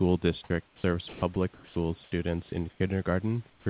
District serves public school students in kindergarten through